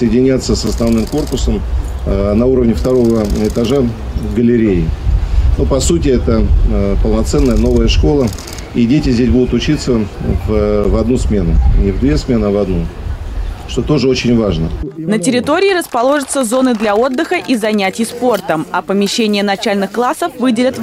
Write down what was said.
соединяться с основным корпусом э, на уровне второго этажа галереи. Но ну, по сути, это э, полноценная новая школа, и дети здесь будут учиться в одну смену. Не в две смены, а в одну что тоже очень важно. На территории расположатся зоны для отдыха и занятий спортом, а помещение начальных классов выделят в